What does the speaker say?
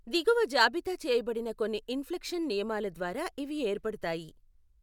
దిగువ జాబితా చేయబడిన కొన్ని ఇన్ఫ్లెక్షన్ నియమాల ద్వారా ఇవి ఏర్పడతాయి.